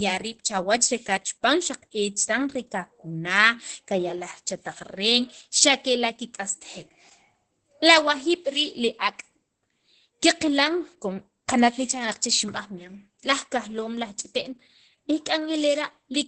riib' chawach re kachapan xaq een chiran re kakunaj re kay' laj chetaq re'en xa' kela' kik'astajek li awajiib' rii' li ak' qaqilaam com aqache' xinb'aj miyan laj kijaloom qas ch'ite'n ek'an lera' li